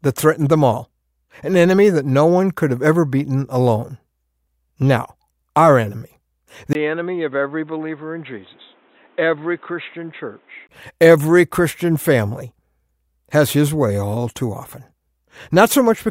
that threatened them all, an enemy that no one could have ever beaten alone. Now, our enemy, the enemy of every believer in Jesus, every Christian church, every Christian family, has his way all too often. Not so much